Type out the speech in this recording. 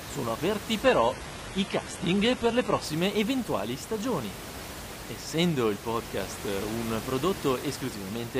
sono aperti però i casting per le prossime eventuali stagioni. Essendo il podcast un prodotto esclusivamente